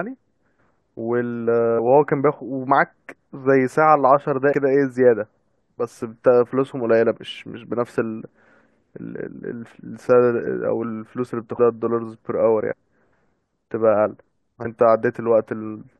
يعني وال آه، وهو كان بياخد ومعاك زي ساعة لعشر دقايق كده ايه زيادة بس بت- فلوسهم قليلة مش مش بنفس ال ال ال السالري او الفلوس اللي بتاخدها الدولارز بير اور يعني تبقى اقل انت عديت الوقت الطبيعي